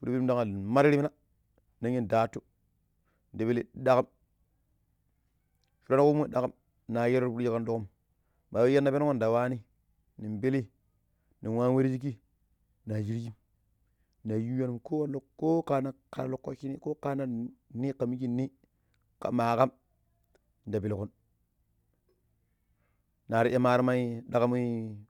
fidu minun ɗand mari ti mina, ninya ndatu nɗi pili ɗakam fooro ƙumu ɗaƙam na shero ti pidi shi ɗoƙum ma we shine penugo nda wani nin pili nin wan we ti shiki na shirjim na shinji shonum ko wan kahanan kannan ni ka minji ni ma kam da pillgon nar iyo marimai dagam wai